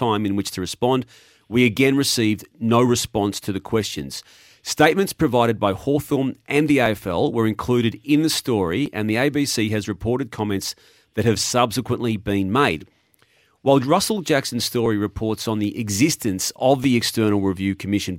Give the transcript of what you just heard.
time in which to respond. We again received no response to the questions. Statements provided by Hawthorn and the AFL were included in the story, and the ABC has reported comments that have subsequently been made. While Russell Jackson's story reports on the existence of the external review commissioned